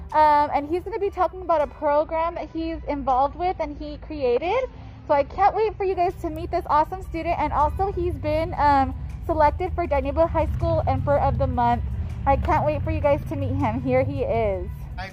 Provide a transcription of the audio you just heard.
um, and he's going to be talking about a program that he's involved with and he created. So I can't wait for you guys to meet this awesome student and also he's been um, selected for Dinuba High School Emperor of the Month. I can't wait for you guys to meet him. Here he is. Hi